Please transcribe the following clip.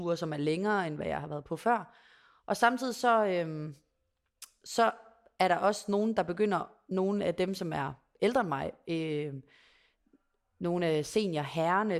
som er længere, end hvad jeg har været på før. Og samtidig så, øhm, så er der også nogen, der begynder, nogle af dem, som er ældre end mig, øh, nogle af seniorherrene,